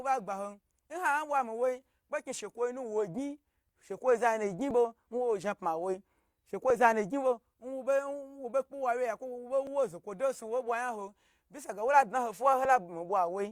wo ba hon nha bwa mi woi kpekni she kwo nuwo gyn shekwo zanu gyn bo nwo zhapma woi shekwo zanu gyn bo nwo bo kpe wa wye ya kwo wo wu wo zokwo woi bwa yan ho bisaga waladna ho fuwa hola mi bwa woi